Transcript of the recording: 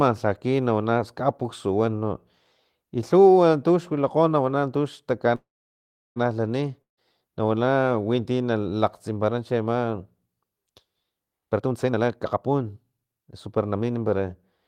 laki nawana kapux wan i lhuw tux wilakgo nawana tux takanalani nawana winti na lakgtsimpara chiama para tuntse la kakgapun osu para namin para un